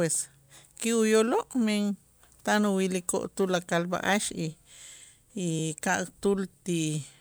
pues ki' uyooloo' men tan uwilikoo' tulakal b'a'ax y y ka'tuul ti